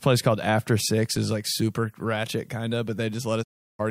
place called After Six. Is like super ratchet kind of, but they just let us party